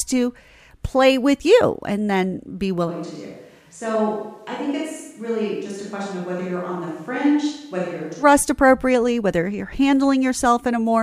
to play with you and then be willing to do so I think it's really just a question of whether you're on the fringe, whether you're dressed appropriately, whether you're handling yourself in a more